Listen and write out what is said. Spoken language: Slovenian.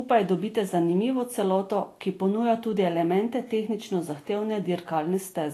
skupaj, dobite zanimivo celoto, ki ponuja tudi elemente tehnično zahtevne dirkalne steze.